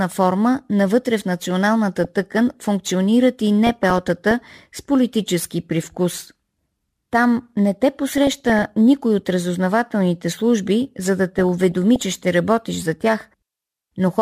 форма навътре в националната тъкан функционират и НПО-тата с политически привкус. Там не те посреща никой от разузнавателните служби, за да те уведоми, че ще работиш за тях, но